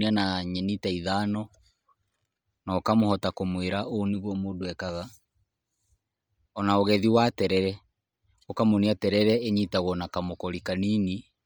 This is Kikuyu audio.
na nyeni ta ithano, na ũkahota kũmwĩra ũũ nĩ guo mũndũ ekaga, ona ũgethi wa terere, ũkamwonia terere ĩnyitagwo na kamũkũri kanini,